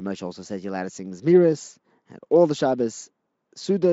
Ramosha also says you're allowed to sing Zmiris at all the Shabbos Sudas,